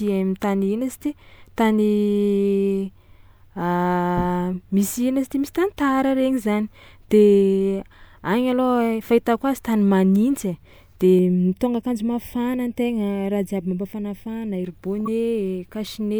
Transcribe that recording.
am'tany ino izy ty tany misy ino izy ty misy tantara regny zany de agny alôha ai fahitako azy tany manintsy ai de mitôgna akanjo mafana an-tegna raha jiaby mampafanafana: ery bonnet, cache-nez,